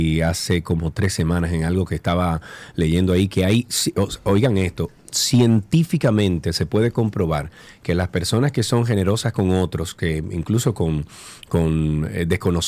hace como tres semanas en algo que estaba leyendo ahí, que hay, oigan esto, científicamente se puede comprobar que las personas que son generosas con otros, que incluso con, con eh,